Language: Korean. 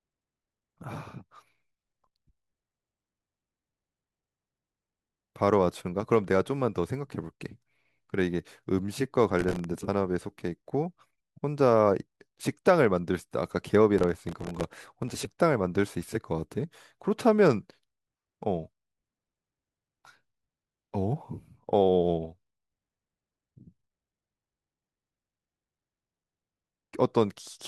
아, 바로 맞춘가? 그럼 내가 좀만 더 생각해 볼게. 그래 이게 음식과 관련된 산업에 속해 있고 혼자 식당을 만들 수 있다. 아까 개업이라고 했으니까 뭔가 혼자 식당을 만들 수 있을 것 같아. 그렇다면 어, 어, 어, 어떤 기-